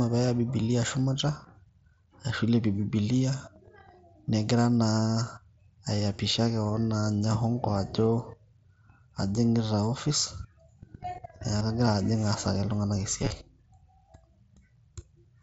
peeya bibilia shumata ashu ilepie bibilia negira naa aiyapisha kewon naa anya hongo ajo ajing'ita office niaku kagira ajing aasaki iltung'anak esiai.